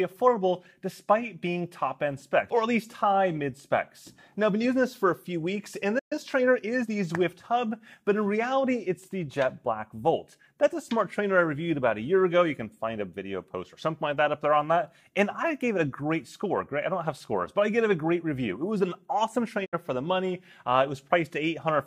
affordable despite being top end spec, or at least high mid specs. Now, I've been using this for a few weeks, and this trainer is the Zwift Hub, but in reality, it's the JetBlack Volt. That's a smart trainer I reviewed about a year ago. You can find a video post or something like that up there on that. And I gave it a great score. Great, I don't have scores, but I gave it a great review. It was an awesome trainer for the money. Uh, it was priced at 850